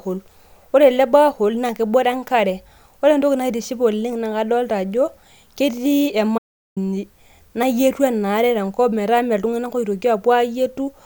cs ore ele cs borehole cs na kebore enkare ore entoki naitiship oleng naa kadolta ajo ketii emashini nayietu enaare tenkop metaa maltunganak oitoki apuo ayietu